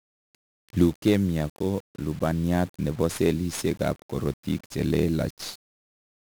Leukemia ko lubaniat nebo cellisiek ab korotik chelelach